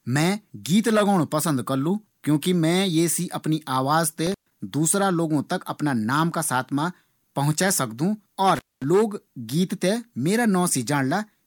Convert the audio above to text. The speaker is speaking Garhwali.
मैं गीत लगोणु पसंद करलु क्योंकि ये सी मैं अफणी आवाज अफणा नाम का साथ दूसरों तक पहुंचे सकदु। और लोग गीत थें मेरा नाम से जाणला।